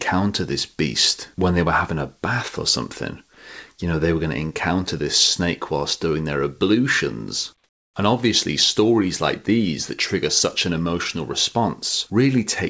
encounter this beast when they were having a bath or something. You know, they were going to encounter this snake whilst doing their ablutions. And obviously, stories like these that trigger such an emotional response really take